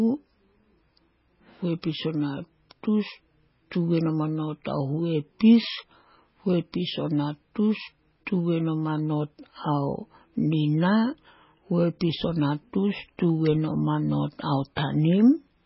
huepis o natus tuwen o manot ao huepis, huepis o natus tuwen o manot ao nina, huepis o natus tuwen o manot ao tanim,